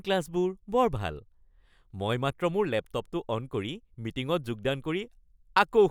ক্লাছবোৰ বৰ ভাল। মই মাত্ৰ মোৰ লেপটপটো অন কৰি, মিটিঙত যোগদান কৰি আকৌ